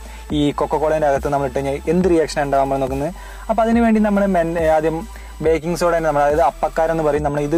ഈ കൊക്കക്കോളേൻ്റെ അകത്ത് നമ്മൾ ഇട്ട് കഴിഞ്ഞാൽ എന്ത് റിയാക്ഷൻ ഉണ്ടാവും നോക്കുന്നത് അപ്പോൾ അതിന് വേണ്ടി നമ്മൾ മെൻ ആദ്യം ബേക്കിംഗ് സോഡ നമ്മൾ അതായത് അപ്പക്കാരെന്ന് പറയും നമ്മൾ ഇത്